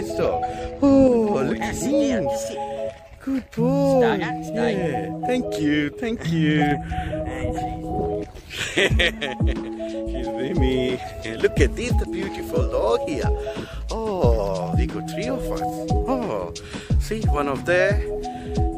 dog. Oh, look at him. Good boy. Yeah. Thank you, thank you. She's me. Look at this, the beautiful dog here. Oh, we got three of us. Oh, see, one of there.